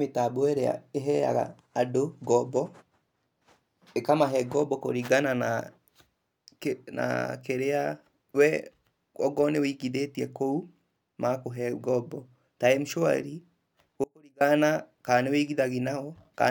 mĩtambo ĩrĩa ĩheaga andũ ngombo.ĩ kamahe ngombo kũringana na kĩrĩa kũringana na ũrĩa ũigithĩtie nao. Ta Mshwari, gũkũringana kana nĩũigithagia nao, kana